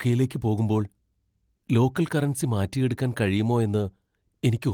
യു.കെ.യിലേക്ക് പോകുമ്പോൾ local currency മാറ്റിയെടുക്കാൻ കഴിയുമോ എന്ന് എനിക്ക്